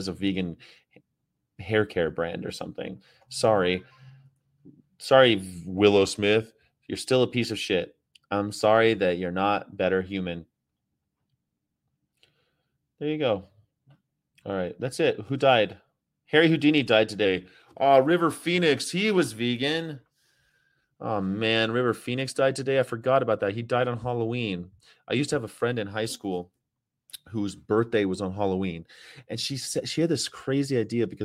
a vegan hair care brand or something. Sorry, sorry, Willow Smith, you're still a piece of shit. I'm sorry that you're not better human. There you go. All right, that's it. Who died? Harry Houdini died today. Oh, River Phoenix, he was vegan. Oh man, River Phoenix died today. I forgot about that. He died on Halloween. I used to have a friend in high school whose birthday was on Halloween, and she said she had this crazy idea because